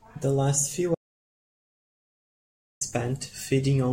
The last few spent feeding on